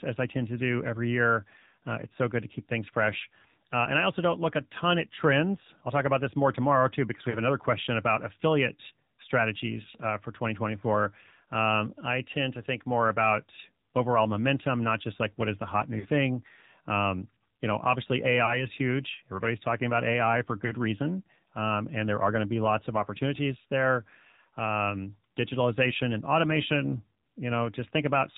as I tend to do every year. Uh, it's so good to keep things fresh. Uh, and I also don't look a ton at trends. I'll talk about this more tomorrow, too, because we another question about affiliate strategies uh, for 2024. Um, I tend to think more about overall momentum, not just like what is the hot new thing. Um, you know, obviously AI is huge. Everybody's talking about AI for good reason, um, and there are going to be lots of opportunities there. Um, digitalization and automation. You know, just think about